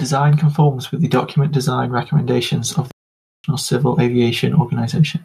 design conforms with the document design recommendations of Civil Aviation Organization.